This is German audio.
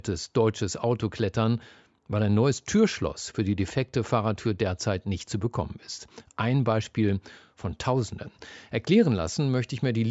altes deutsches Auto klettern, weil ein neues Türschloss für die defekte Fahrertür derzeit nicht zu bekommen ist. Ein Beispiel von Tausenden. Erklären lassen möchte ich mir die